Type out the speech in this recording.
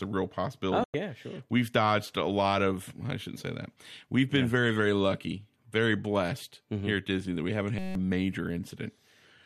a real possibility. Oh yeah, sure. We've dodged a lot of. I shouldn't say that. We've been yeah. very, very lucky very blessed mm-hmm. here at Disney that we haven't had major incident.